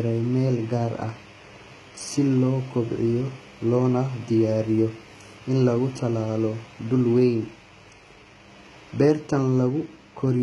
meel gaar ah si loo kobciyo loona diyaariyo in lagu tallaalo dhul weyn. Beertan lagu koriyo